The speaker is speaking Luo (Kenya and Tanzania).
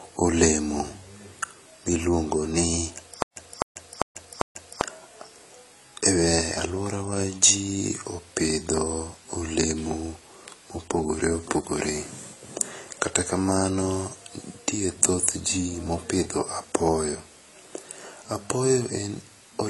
olemo mi iluongo ni E aluora wa ji opidho olemo ma opogore opogore kata kamano nitie thoth ji ma opidho apoyo. Apoyo en